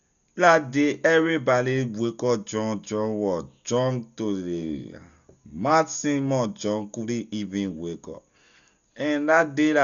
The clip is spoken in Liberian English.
la day everybody wake up john john was junk to ley maximum john couldn’t even wake up eh la day la